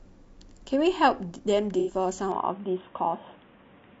can we help them defer some of these costs